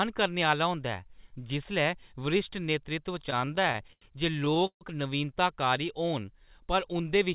करने आह्‌ला होंदा ऐ जिसलै वरिश्ठ नेतृत्व चांह्‌दा ऐ जे लोक नवीनताकारी होन पर उंʼदे